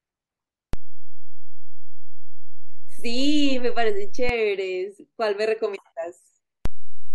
Sí, me parecen chéveres. ¿Cuál me recomiendas?